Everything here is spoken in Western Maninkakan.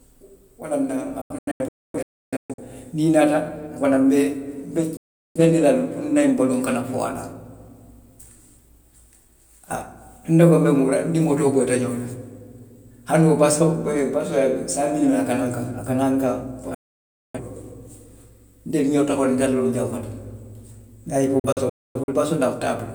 Wolaŋ na afanaŋ puru ka a yitandi ko niŋ i naata, nfanaŋ be, kelendi la le puru nna ňiŋ baluo, nkana foo a la. A, te ko nbe muruu la, nniŋ motoo boyita xooti. Hani wo bee baso ee, basoo, saa ňiŋ ka naa nkaŋ, a ka naa nkaŋ fo Nte ňorota fo ňaato, njanfata. Nŋa je fo basoo lanfu, basoo lanfuta a bulu.